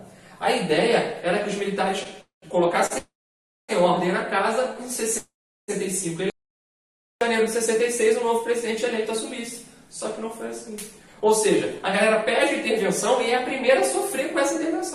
A ideia era que os militares colocassem ordem na casa em 65 janeiro de 66 o novo presidente eleito assumisse. Só que não foi assim. Ou seja, a galera pede intervenção e é a primeira a sofrer com essa intervenção.